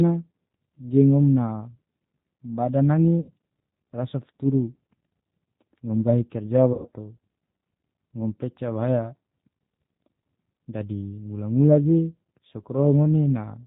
ena ge ngom na bada nange rasa foturu, ngom gahi karja bato ngom paleca bahaya. dadi ngula-ngua ge so koroho ngone na